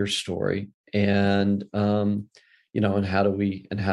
your story. And um, you know, and how do we and how